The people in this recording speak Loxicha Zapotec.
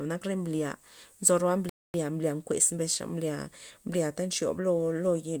nak re mblya, nzo rol mblya- mblya nkuez mbesxa mblya- mblya ta nxyob lo- lo ye